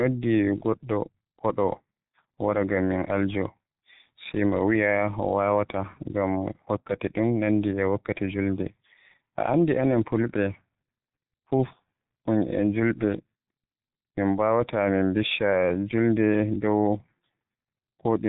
noddi goɗɗo koɗo wara ngam min aljo, sai mo wiya, o wawata ngam wakkati dun nandi e wakkati julɗe. A anndi enen fulɓe fuf un ɓe julɓe, min bawaata min bishsha julde dow koɗume.